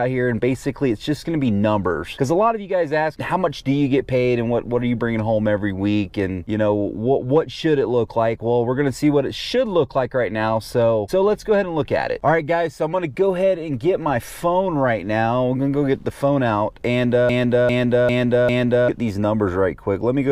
out here. And basically it's just going to be numbers because a lot of you guys ask, how much do you get paid and what, what are you bringing home every week? And you know, what, what should it look like? Well, we're going to see what it should look like right now. So, so let's go ahead and look at it. All right, guys. So I'm going to go ahead and get my phone right now. I'm going to go get the phone out and uh, at these numbers right quick. Let me go